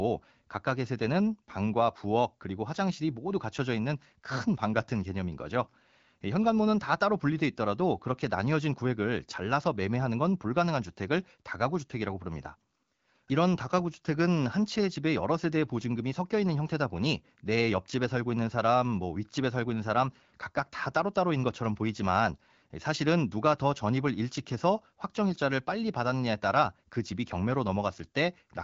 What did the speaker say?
각각의 세대는 방과 부엌 그리고 화장실이 모두 갖춰져 있는 큰 방 같은 개념인 거죠. 현관문은 다 따로 분리돼 있더라도 그렇게 나뉘어진 구획을 잘라서 매매하는 건 불가능한 주택을 다가구 주택이라고 부릅니다. 이런 다가구 주택은 한 채의 집에 여러 세대의 보증금이 섞여 있는 형태다 보니 내 옆집에 살고 있는 사람, 뭐 윗집에 살고 있는 사람 각각 다 따로따로인 것처럼 보이지만 사실은 누가 더 전입을 일찍 해서 확정일자를 빨리 받았느냐에 따라 그 집이 경매로 넘어갔을 때